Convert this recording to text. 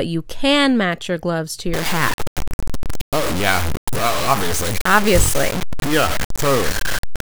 you can match your gloves to your hat. Oh, yeah. Uh, obviously. Obviously. yeah, totally.